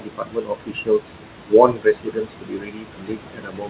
department officials warned residents to be ready to leave at A moment's